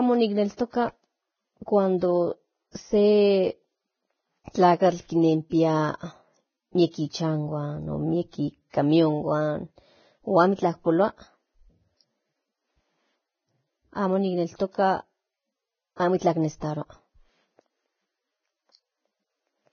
amo nineltoka cuando se tl**akatl nen pia miek ni chanhuan o miek kamionhuan amikla polua amo nineltoka amikla necesitarua